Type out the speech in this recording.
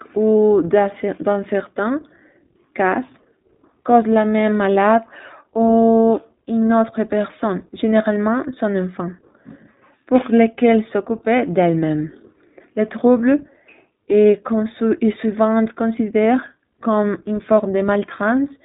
ou, dans certains cas, cause la même malade ou une autre personne, généralement son enfant, pour lequel s'occupait d'elle-même. Le trouble est, est souvent considéré comme une forme de maltraitance